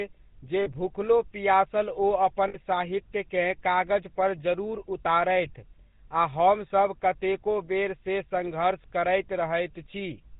जे भूखलो पिआसल ओ अपन साहित्यकेँ कागज पर जरूर उतारथि आ हमसभ कतेको बेर से सङ्घर्ष करैत रहैत छी